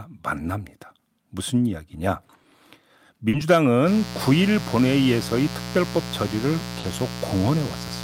만납니다. 무슨 이야기냐? 민주당은 9일 본회의에서의 특별법 처리를 계속 공언해 왔었습니다.